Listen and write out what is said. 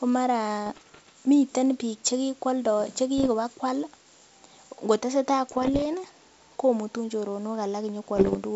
mara miten biik che ki kobakoal ngotesetai koalen komutun choronok alak konyokoalun